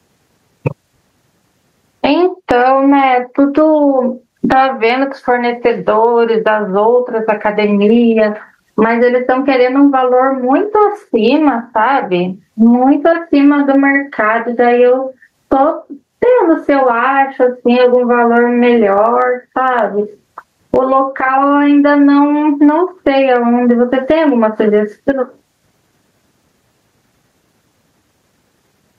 Então, né, tudo tá vendo que os fornecedores das outras academias, mas eles estão querendo um valor muito acima, sabe? Muito acima do mercado. Daí eu tô tendo se eu acho assim algum valor melhor, sabe? O local eu ainda não não sei aonde. Você tem alguma sugestão?